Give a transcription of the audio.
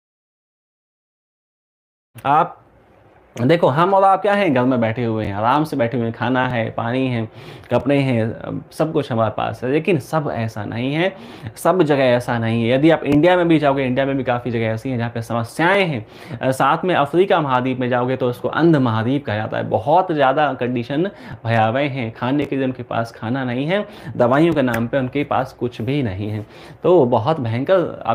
बड़ी समस्याओं का सामना करना पड़ता है आप देखो हम और आप क्या हैं घर में बैठे हुए हैं आराम से बैठे हुए हैं खाना है पानी है कपड़े हैं सब कुछ हमारे पास है लेकिन सब ऐसा नहीं है सब जगह ऐसा नहीं है यदि आप इंडिया में भी जाओगे इंडिया में भी काफ़ी जगह ऐसी हैं जहाँ पे समस्याएं हैं साथ में अफ्रीका महाद्वीप में जाओगे तो उसको अंध महाद्वीप कहा जाता है बहुत ज़्यादा कंडीशन भयावह हैं खाने के लिए उनके पास खाना नहीं है दवाइयों के नाम पर उनके पास कुछ भी नहीं है तो बहुत भयंकर